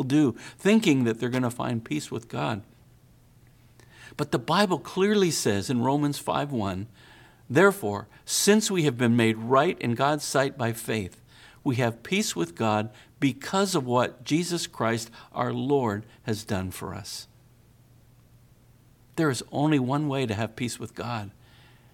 do thinking that they're going to find peace with God. But the Bible clearly says in Romans 5:1, therefore, since we have been made right in God's sight by faith, we have peace with God because of what Jesus Christ our Lord has done for us. There is only one way to have peace with God,